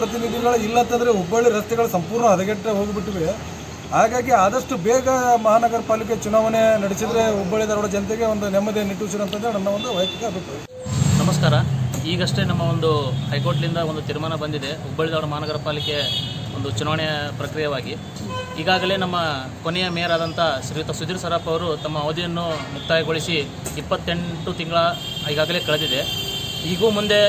ಜನಪ್ರತಿನಿಧಿಗಳು ಅಂತಂದರೆ ಹುಬ್ಬಳ್ಳಿ ರಸ್ತೆಗಳು ಸಂಪೂರ್ಣ ಹದಗೆಟ್ಟರೆ ಹೋಗಿಬಿಟ್ಟಿವೆ ಹಾಗಾಗಿ ಆದಷ್ಟು ಬೇಗ ಮಹಾನಗರ ಪಾಲಿಕೆ ಚುನಾವಣೆ ನಡೆಸಿದರೆ ಹುಬ್ಬಳ್ಳಿ ಧಾರವಾಡ ಜನತೆಗೆ ಒಂದು ನೆಮ್ಮದಿ ನಿಟ್ಟೂಸಿರು ಅಂತಂದರೆ ನನ್ನ ಒಂದು ವೈಯಕ್ತಿಕ ಅಭಿಪ್ರಾಯ ನಮಸ್ಕಾರ ಈಗಷ್ಟೇ ನಮ್ಮ ಒಂದು ಹೈಕೋರ್ಟ್ನಿಂದ ಒಂದು ತೀರ್ಮಾನ ಬಂದಿದೆ ಹುಬ್ಬಳ್ಳಿ ಧಾರವಾಡ ಮಹಾನಗರ ಪಾಲಿಕೆ ಒಂದು ಚುನಾವಣೆಯ ಪ್ರಕ್ರಿಯವಾಗಿ ಈಗಾಗಲೇ ನಮ್ಮ ಕೊನೆಯ ಮೇಯರ್ ಆದಂಥ ಶ್ರೀಯುತ ಸುಧೀರ್ ಸರಾಪ್ ಅವರು ತಮ್ಮ ಅವಧಿಯನ್ನು ಮುಕ್ತಾಯಗೊಳಿಸಿ ಇಪ್ಪತ್ತೆಂಟು ತಿಂಗಳ ಈಗಾಗಲೇ ಕಳೆದಿದೆ ಈಗೂ ಮುಂದೆ